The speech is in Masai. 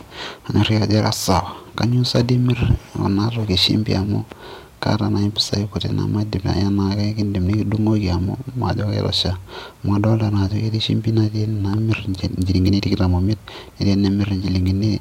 kanyorriki ajo ira sawa, kainyioo sa toi imirr ena toki e shumbi amu kaata nai impisai kuti namajo pae kakiindim nikidung'oki amuu meitosha, amu kadolita naa ajo ketii shumbi natii ene naa akaimirr inchilingini tikitam oimiet, netii enimirr inchilingini